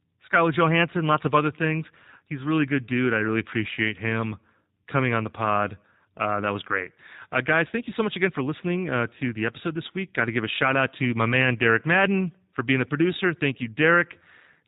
Scarlett Johansson, lots of other things. He's a really good dude. I really appreciate him coming on the pod. Uh, that was great. Uh, guys, thank you so much again for listening uh, to the episode this week. Got to give a shout out to my man, Derek Madden, for being the producer. Thank you, Derek.